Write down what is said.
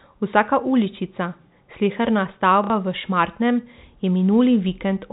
Vsaka uličica, sleherna stavba v Šmartnem je minuli vikend